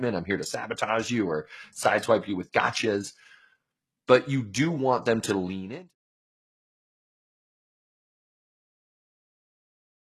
I'm here to sabotage you or sideswipe you with gotchas. But you do want them to lean into this idea of we're not perhaps, I don't know, all peaches and cream all the time.